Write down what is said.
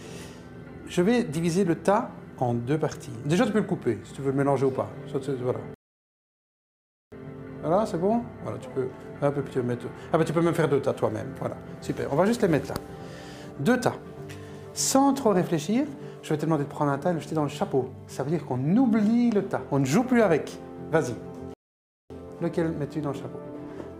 Je vais diviser le tas en deux parties. Déjà, tu peux le couper, si tu veux le mélanger ou pas. Voilà. Voilà, c'est bon Voilà, tu peux un peu mettre... Ah bah, tu peux même faire deux tas toi-même. Voilà, super. On va juste les mettre là. Deux tas sans trop réfléchir, je vais te demander de prendre un tas et le jeter dans le chapeau. Ça veut dire qu'on oublie le tas, on ne joue plus avec. Vas-y, lequel mets-tu dans le chapeau